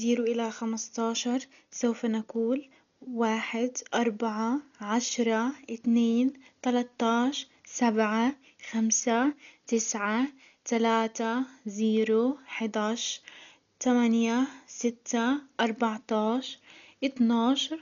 زيرو الى خمسةعشر سوف نقول واحد، اربعة عشرة، اتنين، تلات عشر، سبعة، خمسة، تسعة، تلاتة، زيرو، حداش، تمانية، ستة، اربعةعشر، اتناشر،